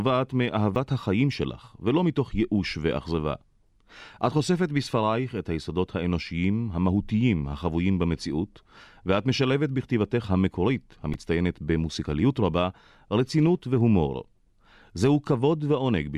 נובעת מאהבת החיים שלך, ולא מתוך ייאוש ואכזבה. את חושפת בספרייך את היסודות האנושיים, המהותיים, החבויים במציאות, ואת משלבת בכתיבתך המקורית, המצטיינת במוסיקליות רבה, רצינות והומור. זהו כבוד ועונג